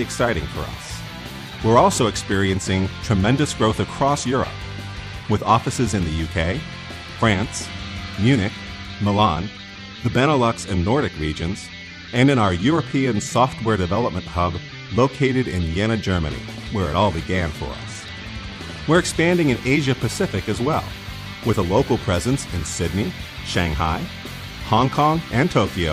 exciting for us. We're also experiencing tremendous growth across Europe, with offices in the UK, France, Munich, Milan, the Benelux and Nordic regions, and in our European software development hub located in Jena, Germany, where it all began for us. We're expanding in Asia Pacific as well, with a local presence in Sydney, Shanghai, Hong Kong, and Tokyo,